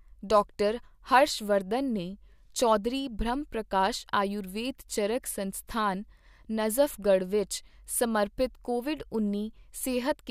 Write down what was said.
ਡਾ. ਹਰਸ਼ ਵਰਧਨ ਨੇ ਚੌਧਰੀ ਬ੍ਰਹਮ ਪ੍ਰਕਾਸ਼ ਆਯੁਰਵੇਦ ਚਰਕ ਸੰਸਥਾਨ, ਨਜ਼ਫਗੜ੍ਹ ਵਿੱਚ ਸਮਰਪਿਤ ਕੋਵਿਡ ਉੱਨੀ ਸਿਹਤ